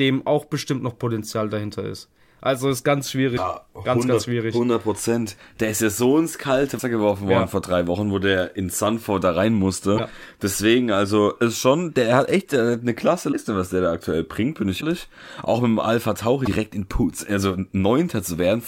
dem auch bestimmt noch Potenzial dahinter ist. Also ist ganz schwierig. Ja, ganz, 100, ganz schwierig. 100 Prozent. Der ist ja so ins kalte Wasser geworfen worden ja. vor drei Wochen, wo der in Sanford da rein musste. Ja. Deswegen, also ist schon, der hat echt der hat eine klasse Leiste, was der da aktuell bringt, bin ich ehrlich. Auch mit dem Alpha Tauri direkt in Putz, also neunter zu werden,